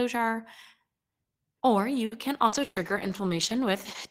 exposure. Or you can also trigger inflammation with